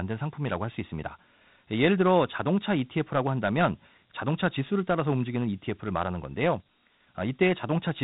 만든 상품이라고 할 수 있습니다. 예를 들어 자동차 ETF라고 한다면 자동차 지수를 따라서 움직이는 ETF를 말하는 건데요. 아, 이때 자동차